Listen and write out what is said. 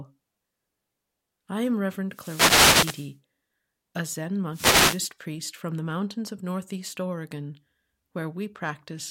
I am Reverend Clairissa Beatty, a Zen monk and Buddhist priest from the mountains of Northeast Oregon, where we practice